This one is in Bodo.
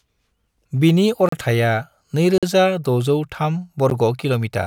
बिनि अरथाइया 2,603 वर्ग किल'मीटार।